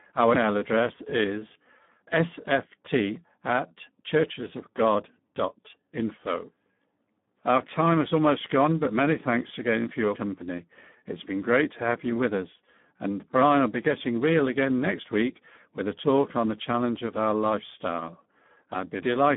Our email address is sft at churchesofgod.info. Our time is almost gone, but many thanks again for your company. It's been great to have you with us. And Brian will be getting real again next week with a talk on the challenge of our lifestyle. I'd be delighted